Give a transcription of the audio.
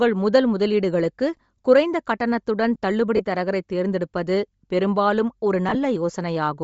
உங்கள் முதல் முதலீடுகளுக்கு குறைந்த கட்டணத்துடன் தள்ளுபடி தரகரைத் தேர்ந்தெடுப்பது பெரும்பாலும் ஒரு நல்ல யோசனையாகும்.